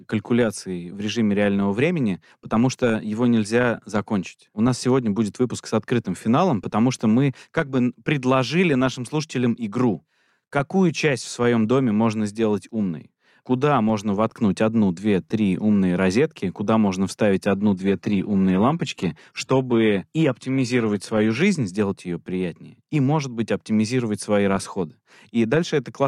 калькуляцией в режиме реального времени, потому что его нельзя закончить. У нас сегодня будет выпуск с открытым финалом, потому что мы как бы предложили нашим слушателям игру. Какую часть в своем доме можно сделать умной? куда можно воткнуть одну, две, три умные розетки, куда можно вставить одну, две, три умные лампочки, чтобы и оптимизировать свою жизнь, сделать ее приятнее, и, может быть, оптимизировать свои расходы. И дальше это